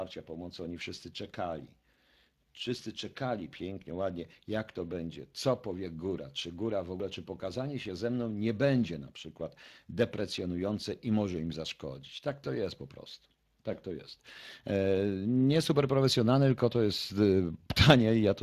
pomocy, oni wszyscy czekali wszyscy czekali pięknie, ładnie, jak to będzie, co powie góra, czy góra w ogóle, czy pokazanie się ze mną nie będzie na przykład deprecjonujące i może im zaszkodzić. Tak to jest po prostu. Tak to jest. E, nie super profesjonalny, tylko to jest e, pytanie i ja to